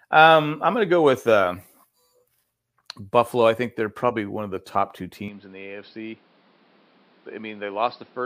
Um, I'm going to go with uh, Buffalo. I think they're probably one of the top two teams in the AFC. I mean, they lost the first